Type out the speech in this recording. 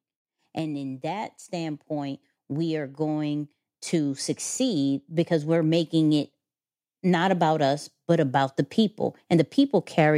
And in that standpoint, we are going to succeed because we're making it not about us, but about the people. And the people carry